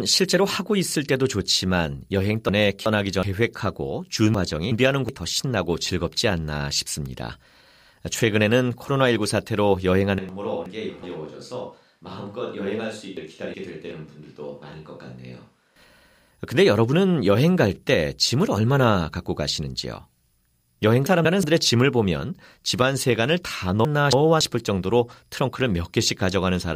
실제로 하고 있을 때도 좋지만 여행 떠나기 전에 계획하고 준비하는 과정이 더 신나고 즐겁지 않나 싶습니다. 최근에는 코로나19 사태로 여행하는 게 여러모로 어려워져서 마음껏 여행할 수 있게 될 때를 기다리는 분들도 많을 것 같네요. 근데 여러분은 여행 갈 때 짐을 얼마나 갖고 가시는지요? 여행 가는 사람들의 짐을 보면 집안 세간을 다 넣어왔나 싶을 정도로 트렁크를 몇 개씩 가져가는 사람이